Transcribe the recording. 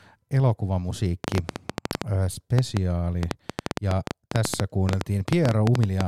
elokuvamusiikki, äh, spesiaali ja tässä kuunneltiin Piero Umilianin